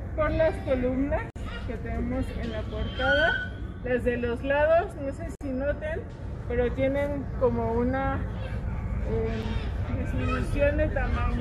por las columnas que tenemos en la portada. Las de los lados, no sé si noten, pero tienen como una eh, disminución de tamaño.